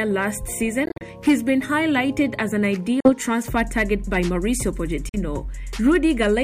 last season, he's been highlighted as an ideal transfer target by Mauricio Pochettino. Rudy Galetti